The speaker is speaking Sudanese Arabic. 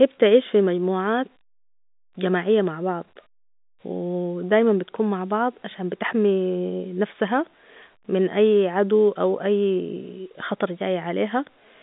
تعيش في مجموعات جماعية مع بعض ودائما بتكون مع بعض عشان بتحمي نفسها من أي عدو أو أي خطر جاي عليها